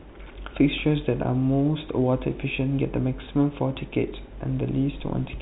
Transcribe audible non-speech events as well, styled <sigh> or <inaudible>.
<noise> fixtures that are most water efficient get the maximum four ticks and the least one tick